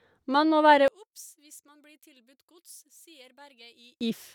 Man må være obs hvis man blir tilbudt gods, sier Berge i If.